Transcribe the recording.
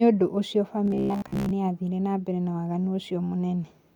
Nìundũ ucio famìlì ya Kani niathire na mbere na waganu ũcio munene".